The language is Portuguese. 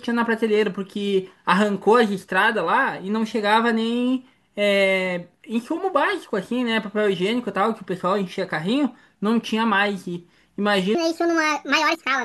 tinha na prateleira, porque arrancou as estradas lá e não chegava nem é, insumo básico, assim, né? Papel higiênico e tal, que o pessoal enchia carrinho, não tinha mais. E imagina isso numa maior escala,